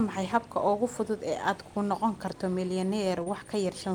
maxay habka ugu fudud ee aad ku noqon karto milyaneer wax ka yar shan